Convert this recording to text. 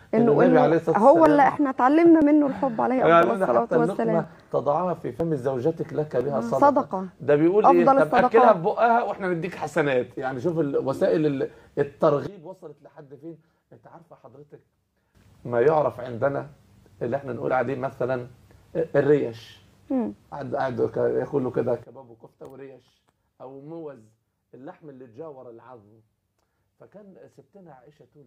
انه النبي عليه الصلاه والسلام هو اللي احنا اتعلمنا منه الحب عليه يعني الصلاه والسلام تضعها في فم زوجتك لك بها آه، صدقه صدقه ده بيقول ايه افضل طب اكلها ببقها واحنا نديك حسنات يعني شوف وسائل الترغيب وصلت لحد فين انت عارفه حضرتك ما يعرف عندنا اللي احنا نقول عليه مثلا آه، الريش قاعد قعد ياكلوا كده كباب وكفته وريش او موز اللحم اللي تجاور العظم فكان ستنا عائشه تقول